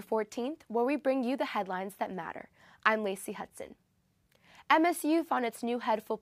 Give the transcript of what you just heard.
14th, where we bring you the headlines that matter. I'm Lacey Hudson. MSU found its new head football